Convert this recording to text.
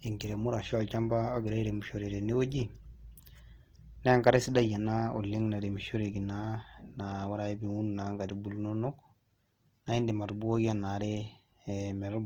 enkiremore ashu olchamba ogirai arem tenewueji na enkare sidai ena niremishoreki na ore piun nkaitubulu inonok na indim nibukoki enaare metubulu